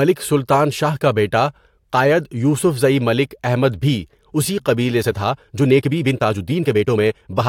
ملک سلطان شاہ کا بیٹا قائد یوسفزئی ملک احمد بھی اسی قبیلے سے تھا جو نیکبی بن تاج الدین کے بیٹوں میں بہاټی